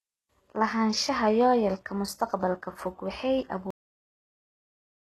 Lahaanshaha yoolalka mustaqbalka fog waxay abuurtaa